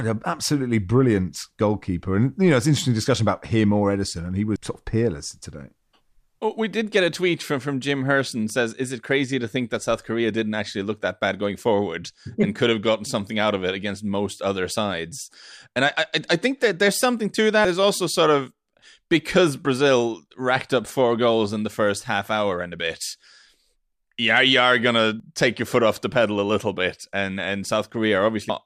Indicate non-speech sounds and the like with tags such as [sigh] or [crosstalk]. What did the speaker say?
an absolutely brilliant goalkeeper. And, you know, it's an interesting discussion about him or Ederson, and he was sort of peerless today. Oh, we did get a tweet from, from Jim Herson says, Is it crazy to think that South Korea didn't actually look that bad going forward [laughs] and could have gotten something out of it against most other sides? And I, I, I think that there's something to that, there's also sort of because Brazil racked up four goals in the first half hour and a bit, yeah, you are gonna take your foot off the pedal a little bit. And and South Korea are obviously not